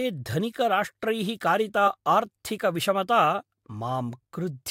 धनिकराष्ट्रैः कारिता आर्थिकविषमता माम् क्रुध्यति।